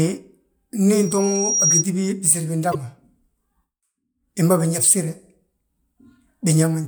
ndi intoo mo agiti gii gindaŋ ma, bima binyaa bsire, binyaama